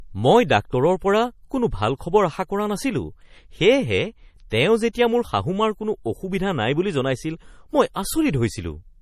মই ডাক্তৰৰ পৰা কোনো ভাল খবৰ আশা কৰা নাছিলো সেয়েহে তেওঁ যেতিয়া মোৰ শাহু মাৰ কোনো অসুবিধা নাই বুলি জনাইছিল মই আচৰিত হৈছিলোঁ।